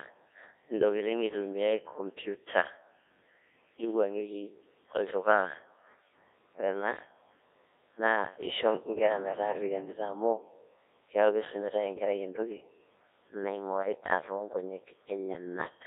intokitin eitumiae computer neiwuang'ieki olchukaa. Ore ena naa keisho inkera metaariyianita amuu keaku keisumitae enkerai entoki naing'orita too nkonyek enyenak.